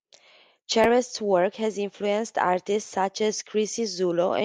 Charest's work has influenced artists such as Chrissie Zullo and